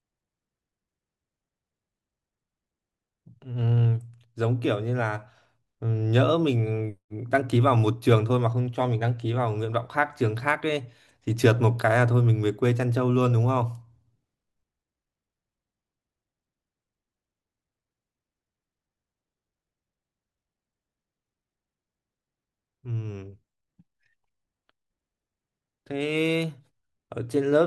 ừm, giống kiểu như là ừm, nhỡ mình đăng ký vào một trường thôi mà không cho mình đăng ký vào nguyện vọng khác trường khác ấy thì trượt một cái là thôi mình về quê chăn trâu luôn đúng không Ừm, thế ở trên lớp